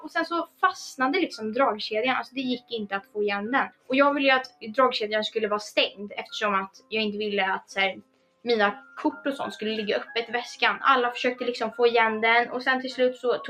och sen så fastnade liksom dragkedjan. Alltså det gick inte att få igen den. Och jag ville ju att dragkedjan skulle vara stängd eftersom att jag inte ville att så här, mina kort och sånt skulle ligga öppet i väskan. Alla försökte liksom få igen den och sen till slut så